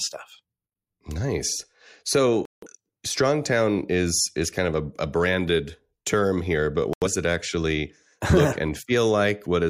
stuff. Nice. So Strongtown is is kind of a, a branded term here, but what does it actually look and feel like? What is